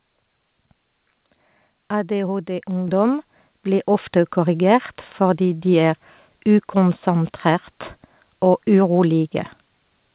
- ADHD-ungdom blir ofte korrigert fordi de er ukonsentrerte og urolige.